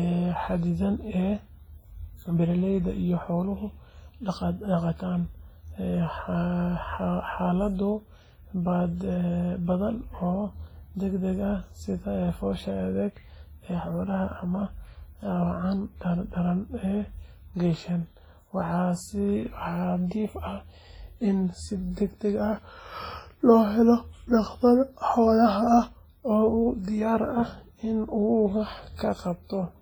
xadidan ee beeraleyda iyo xoolo-dhaqatada. Xaalado badan oo degdeg ah sida foosha adag ee lo’da ama dhaawacyada daran ee geelasha, waxaa dhif ah in si degdeg ah loo helo dhakhtar xoolaha ah oo u diyaar ah in uu wax ka qabto.